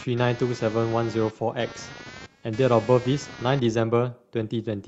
three nine two seven one zero four X and date of birth is nine December twenty twenty